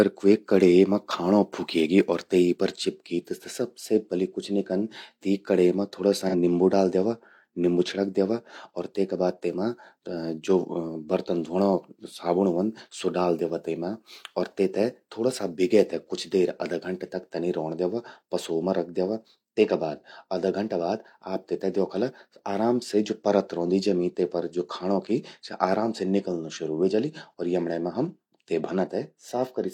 क्वे कणे मां खाणों फुकी अर ते पर चिपकी, त सबसे पलि कुछ नि कन, तीं कणे मां थोड़ा सा नींबू डाल द्यावा, निंबू छिड़क द्यावा और तेका बाद तेमा ज्वो बर्तन ध्वोणों साबुण व्हंद, स्वो डाल द्यावा तेमा और तेते भिगे ते थोड़ा सा कुछ देर, अधा घंटा तनि रौण द्यावा। पसो मां रख द्यावा। तेका बाद अधा घंटा बाद आप तेमा द्योखला आराम से, ज्वो परत रौंदि जम्यीं तेमा ज्वो खाणो कि, स्या आराम से निकल्लं शुरू ह्वे जलि और यमण्ये मां हम ते भन्ना ते साफ करि